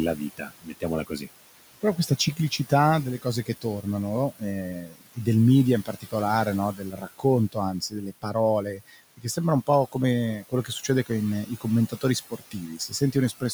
la vita, mettiamola così. Però questa ciclicità delle cose che tornano eh, e del media in particolare, no? del racconto anzi, delle parole, perché sembra un po' come quello che succede con i commentatori sportivi. Se senti un'espressione